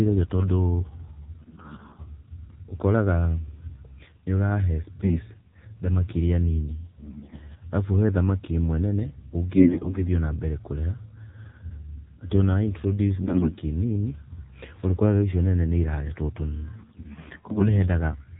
nĩũteithagia tondũ ũkoraga nĩũrahe space thamaki irĩa nini. Arabu he thamaki ĩmwe nene ũngĩthiĩ o-nambere kũrera atĩ ona wa introduce thamaki nini ũrĩkoraga icio nene nĩirarĩa tũtũ tũnini. Kũguo nĩ hendaga